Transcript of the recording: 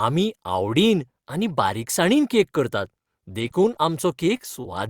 आमी आवडीन आनी बारीकसाणीन केक करतात, देखून आमचो केक सुवादीक